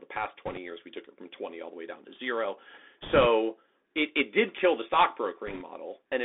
the past twenty years, we took it from twenty all the way down to zero. So it it did kill the stock brokering model, and